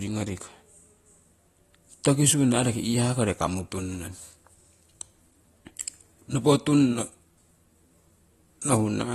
puringoriko tokisunno aii roki iihaa kori kamutungnong, nopotunno nohunnong